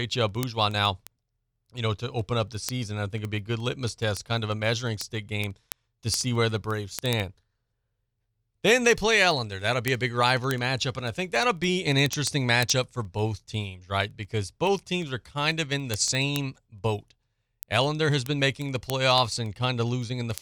HL Bourgeois now, you know, to open up the season. I think it'll be a good litmus test, kind of a measuring stick game to see where the Braves stand. Then they play Ellender. That'll be a big rivalry matchup. And I think that'll be an interesting matchup for both teams, right? Because both teams are kind of in the same boat. Ellender has been making the playoffs and kind of losing in the